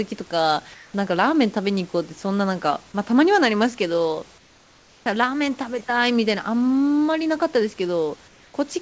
時とか、なんかラーメン食べに行こうって、そんななんか、まあたまにはなりますけど、たラーメン食べたいみたいな、あんまりなかったですけど、こっち